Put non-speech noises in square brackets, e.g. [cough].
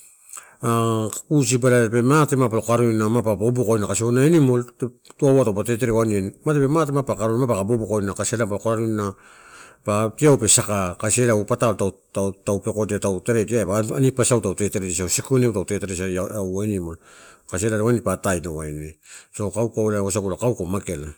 [hesitation] pusi ba tape mate ma palo karoina mapa obokaina kasi auna animal tuanai taupe tetereaeu aniani, matape mate mapaka boboko kasi ela ma polo koroina [hesitation] tiau pe saka, kasi ela ou patalo tau-tau-tau pekodia tau terediebau bani pasa dau tetere sisikoneu tau teterediasau au animal kasi ela wain pa ataedia ine. So kauko lauasagu lo kauko mageala.